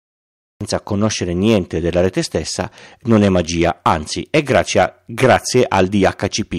senza conoscere niente della rete stessa non è magia, anzi è grazie, a, grazie al DHCP